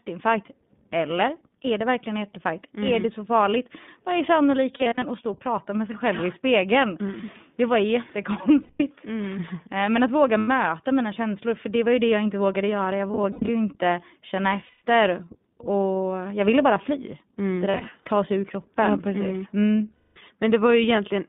hjärtinfarkt. Eller är det verkligen hjärtinfarkt? Mm. Är det så farligt? Vad är sannolikheten att stå och prata med sig själv i spegeln? Mm. Det var jättekonstigt. Mm. Eh, men att våga möta mina känslor, för det var ju det jag inte vågade göra. Jag vågade ju inte känna efter och jag ville bara fly. Mm. Det där ta sig ur kroppen. Ja, precis. Mm. Mm. Men det var ju egentligen